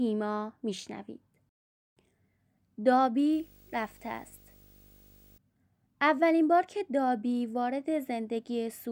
هیما میشنوید دابی رفته است اولین بار که دابی وارد زندگی سو